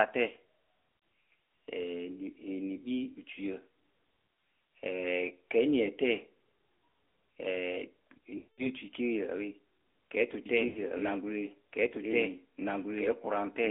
enikpiiotuiyǝ, kɛɛniǝtǝ enikpiiotui ke yǝ we, kɛɛtʊʊtǝ naŋkloe le eni. kɛɛkʊraŋtǝ